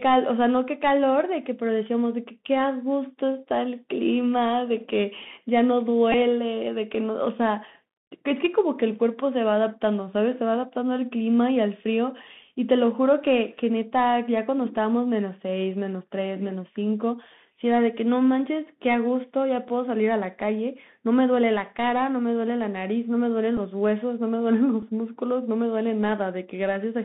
cal, o sea, no qué calor, de que, pero decíamos de que qué a gusto está el clima, de que ya no duele, de que no, o sea. Es que como que el cuerpo se va adaptando, ¿sabes? Se va adaptando al clima y al frío. Y te lo juro que, que neta, ya cuando estábamos menos seis, menos tres, menos cinco, si era de que no manches, qué a gusto, ya puedo salir a la calle, no me duele la cara, no me duele la nariz, no me duelen los huesos, no me duelen los músculos, no me duele nada, de que gracias a